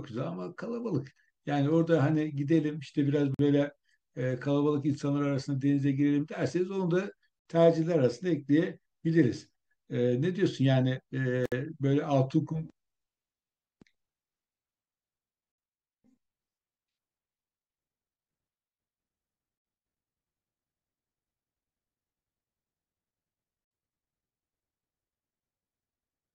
güzel ama kalabalık yani orada hani gidelim işte biraz böyle e, kalabalık insanlar arasında denize girelim derseniz onu da tercihler arasında ekleyebiliriz. Ee, ne diyorsun yani e, böyle altı hukum